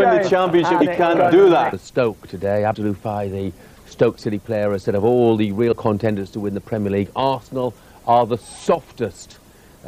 win the championship, you can't do that. Stoke today, Abdoulaye Faye, the Stoke City player, has said of all the real contenders to win the Premier League, Arsenal are the softest.